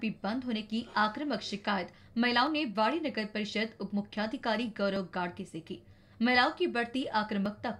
भी बंद होने की आक्रामक शिकायत महिलाओं ने वाड़ी नगर परिषद उप मुख्याधिकारी गौरव गाड़के ऐसी की महिलाओं की बढ़ती आक्रामकता